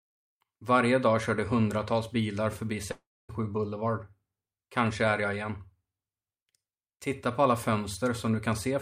Varje dag körde hundratals bilar förbi 657 Boulevard. Kanske är jag igen. Titta på alla fönster som du kan se